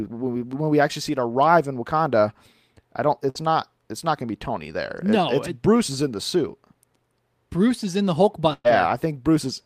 when, we when we actually see it arrive in Wakanda, I don't. It's not. It's not going to be Tony there. No, it, it's it, Bruce is in the suit. Bruce is in the Hulkbuster. Yeah, I think Bruce is